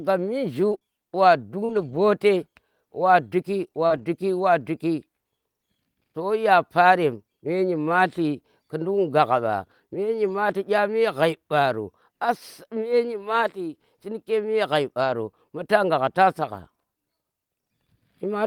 gapmin jhuu wa duk nu bote wa dukki, wa dukki, wa dukki, to yaparem me nyimalti tu ndukk ngagha mba me nyimalti da me xhai mbaro me nyimakti chin kye me xhai mbaro mbu ta gangha ta sagha nyimalti